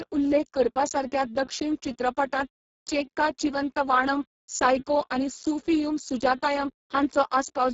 उल्लेख करपासारक्या दक्षिण चित्रपटांत चेक्का चिवंत वाणम, सायको आनी सुफियुम सुजातायम हांचो आस्पाव